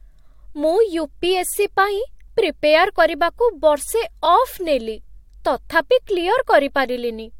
ମୁଁ ୟୁ.ପି.ଏସ୍.ସି. ପାଇଁ ପ୍ରିପେୟାର୍ କରିବାକୁ ବର୍ଷେ ଅଫ୍ ନେଲି, ତଥାପି କ୍ଲିୟର୍ କରିପାରିଲିନି